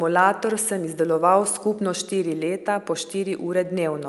Simulator sem izdeloval skupno štiri leta po štiri ure dnevno.